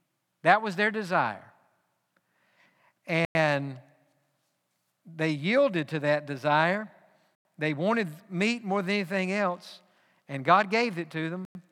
That was their desire. And they yielded to that desire. They wanted meat more than anything else. And God gave it to them.